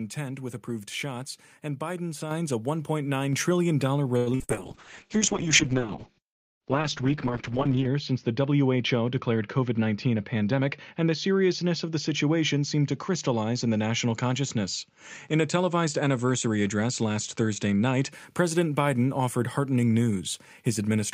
contend with approved shots, and Biden signs a $1.9 trillion relief bill. Here's what you should know. Last week marked one year since the WHO declared COVID 19 a pandemic, and the seriousness of the situation seemed to crystallize in the national consciousness. In a televised anniversary address last Thursday night, President Biden offered heartening news. His administration